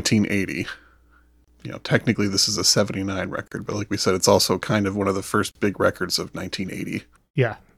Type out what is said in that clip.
1980. You know, technically this is a 79 record, but like we said, it's also kind of one of the first big records of 1980. Yeah.